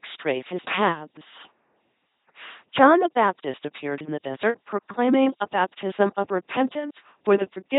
straight his paths. John the Baptist appeared in the desert, proclaiming a baptism of repentance for the